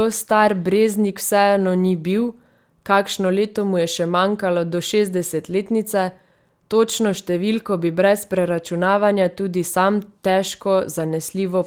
star Breznik vseeno ni bil, kakšno leto mu je še manjkalo do šestdesetletnice, točno številko bi brez preračunavanja tudi sam težko zanesljivo